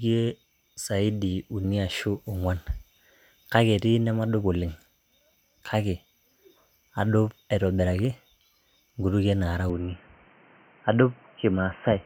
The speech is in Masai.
saidi uni ashu ongwan ,kake etii inemadup oleng, kake adup aitobiraki nkutukie nara uni. Adup kimaasae